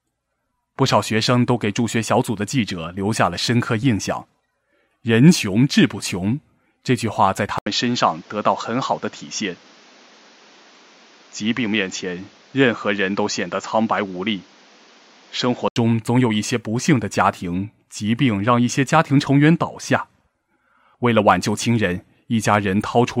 不少学生都给助学小组的记者留下了深刻印象，“人穷志不穷”这句话在他们身上得到很好的体现。疾病面前，任何人都显得苍白无力。生活中总有一些不幸的家庭。疾病让一些家庭成员倒下，为了挽救亲人，一家人掏出